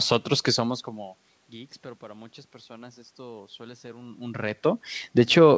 nosotros que somos como geeks, pero para muchas personas esto suele ser un, un reto. De hecho,